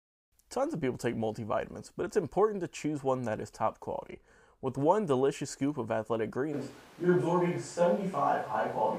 Tons of people take multivitamins, but it's important to choose one that is top quality. With one delicious scoop of athletic greens, you're absorbing 75 high quality